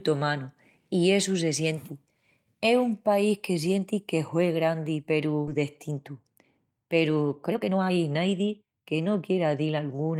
tomanu i essu se sienti. Es un país que sienti que hue grandi peru destintu. Peru creu que no ai naidi que no quiera dil anguna